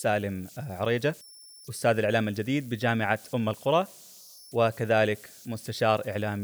سالم آه، عريجة أستاذ الإعلام الجديد بجامعة أم القرى وكذلك مستشار إعلامي